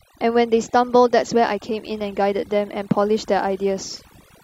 and when they stumble that's where I came in and guided them and polished their ideas